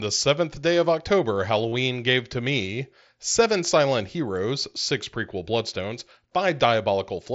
the seventh day of October, Halloween gave to me seven silent heroes, six prequel bloodstones, five diabolical